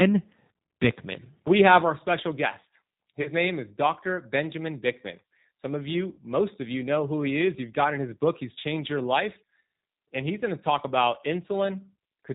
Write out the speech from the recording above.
Bikman. We have our special guest. His name is Dr. Benjamin Bikman. Some of you, most of you know who he is. You've gotten his book, He's Changed Your Life. And he's going to talk about insulin,